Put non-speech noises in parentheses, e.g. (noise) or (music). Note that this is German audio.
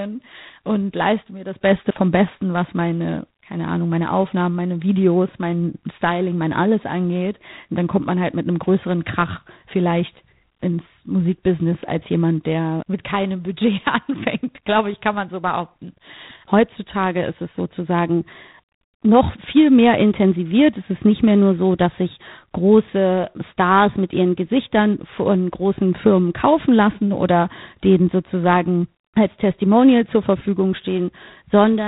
und leiste mir das Beste vom Besten, was meine keine Ahnung, meine Aufnahmen, meine Videos, mein Styling, mein alles angeht. Und dann kommt man halt mit einem größeren Krach vielleicht ins Musikbusiness als jemand, der mit keinem Budget (laughs) anfängt, glaube ich, kann man so behaupten. Heutzutage ist es sozusagen noch viel mehr intensiviert. Es ist nicht mehr nur so, dass sich große Stars mit ihren Gesichtern von großen Firmen kaufen lassen oder denen sozusagen als Testimonial zur Verfügung stehen, sondern